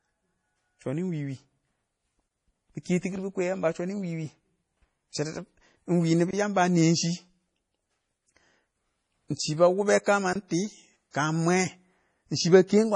chɔnɪ, ɪng wɪwɪ bɪke tɪkɪr bɪ kwɛtɪn yəmbə, chʊnɪ ɪng wɪwɪ shɪdo ɪng wɪɪn nɪbɪ ɪng yəmbə ə nɛɛn shɪ ɪng shɪ bə wʊbbɛ kə mang tɪ kə ɪng mwɛ shɪ bə kɛn